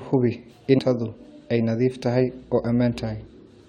hubi in cuntadu ay nadiif tahay oo ammaan tahay.